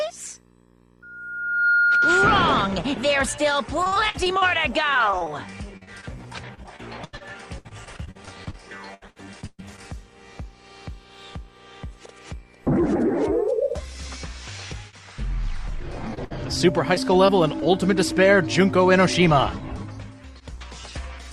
Wrong! There's still plenty more to go! Super High School level in Ultimate Despair Junko Enoshima.